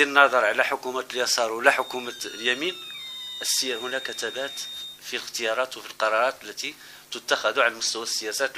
النظر على حكومه اليسار ولا حكومه اليمين السير هناك تبات في الاختيارات وفي القرارات التي تتخذ على مستوى السياسات